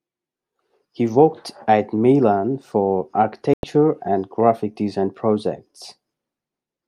He worked at Milan for architecture and graphic design projects.